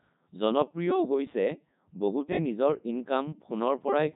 জনপ্ৰিয়ও হৈছে বহুতে নিজৰ ইনকাম ফোনৰ পৰাই